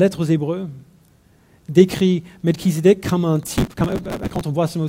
lettre aux Hébreux, décrit Melchizedek comme un type. Euh, euh, quand on voit ce mot